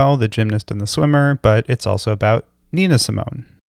the gymnast and the swimmer but it's also about nina simone